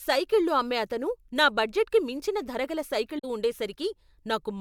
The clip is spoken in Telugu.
సైకిళ్ళు అమ్మే అతను నా బడ్జెట్కి మించిన ధరగల సైకిళ్లను ఉండేసరికి నాకు